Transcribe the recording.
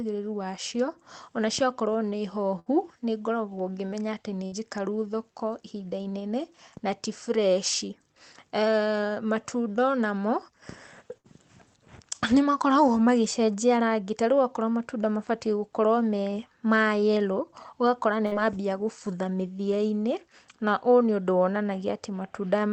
wagĩrĩru wacio onacio okorwo nĩ hohu nĩngoragwo ngĩmenya atĩ nĩ njikaru thoko ihinda inene na ti fresh. Matunda onamo nĩmakoragwo magĩcenjia rangi, ta rĩu okorwo matunda mabatiĩ gũkorwo me ma yellow, ũgakora nĩmambia gũbutha mĩthia-inĩ, na ũyũ nĩ ũndũ wonanagia atĩ matunda